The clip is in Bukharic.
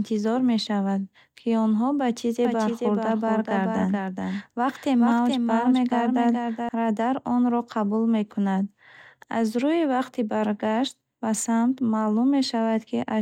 интизор мешавад, ки онҳо ба чизе бархӯрда, баргарданд. Вақте мавҷ бармегардад, радар онро қабул мекунад. Аз рӯи вақти баргашт ва самт, маълум мешавад, ки